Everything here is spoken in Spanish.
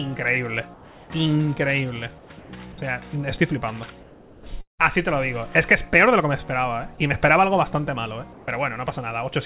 increíble. Increíble. O sea, estoy flipando. Así te lo digo. Es que es peor de lo que me esperaba, ¿eh? Y me esperaba algo bastante malo, ¿eh? Pero bueno, no pasa nada. Ocho